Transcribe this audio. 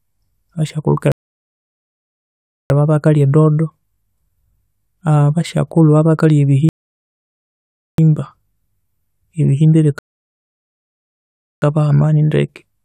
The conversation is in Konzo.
abashakulhu kera babya bakalhya edodo, abashakulhu babya bakalhya ebihimba ebihimba ebikabaha amani ndeke